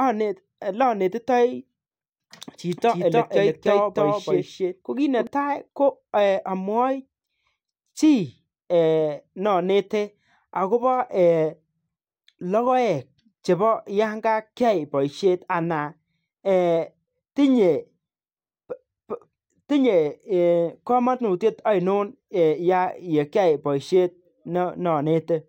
oleanetitoi Chito oleanetitoi Chito ilekiyoitoi baishet ko kit netai ko amwai chi neanete akoba logoek Cheba Yan kakia baishet anan tinye kamanutiet ainon Yan kakia baishet neanete